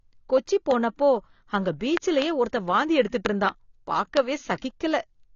கொச்சி போனப்போ அங்க பீச்சுலயே ஒருத்தன் வாந்தி எடுத்துட்டு இருந்தான், பாக்கவே சகிக்கல.